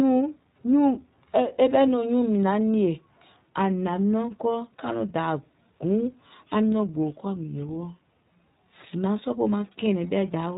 E ɓɛɛ nɔ̀ŋ nyùùŋ mìŋ naŋ nìè, àŋ hnàìm nɔŋ kɔɔ ka nɔŋ dàà gùuŋ aim nɔŋ gbòò kɔɔ mìŋ yeweo. Mìŋ naŋ sòpoò ka kɛ̀ɛ̀nɛŋ ɓɛ̀ɛ̀jàa